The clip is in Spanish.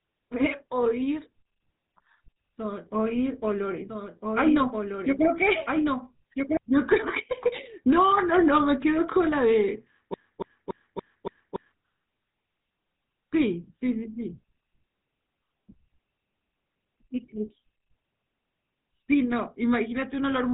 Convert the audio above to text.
Eh, Oír So- oír olores. Ay, no, yo creo que, yo creo que, no, no, no, me quedo con la de Sí, sí, sí, sí. Y Pinky. Sí, no, imagínate un olor